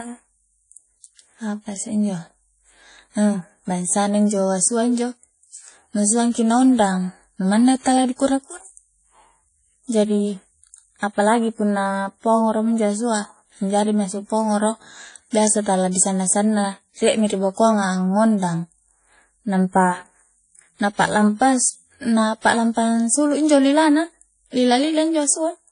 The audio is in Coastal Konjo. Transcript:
apasse injoe e bangsa na injo asua injo nu suang ki na ondang manna tala dikura-kura jari apalagi punna pongoro minjo asua anjari mi asu pongoro biasa tala di sanna-sanna rie mi ri bokoang a angngondang nampa na pa'lampa-na pa'lampa ansulu injo lila na lila-lila injo asua